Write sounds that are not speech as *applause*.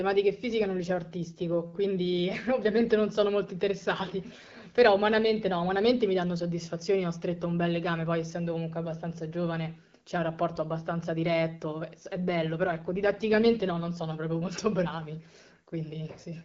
matematica e fisica in un liceo artistico, quindi *laughs* ovviamente non sono molto interessati, però umanamente no, umanamente mi danno soddisfazioni, ho stretto un bel legame, poi essendo comunque abbastanza giovane c'è un rapporto abbastanza diretto, è bello, però ecco, didatticamente no, non sono proprio molto bravi, quindi sì.